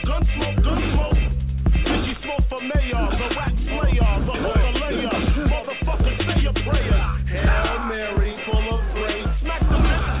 Gun smoke, gun smoke. Biggie Smalls for mayor. The rap